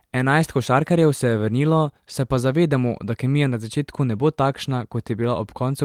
Enajst košarkarjev se je vrnilo, se pa zavedamo, da kemija na začetku ne bo takšna, kot je bila ob koncu